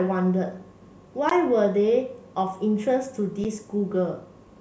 wonder why were they of interest to this schoolgirl